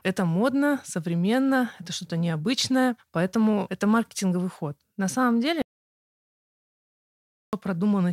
Это модно, современно, это что-то необычное, поэтому это маркетинговый ход. На самом деле продумана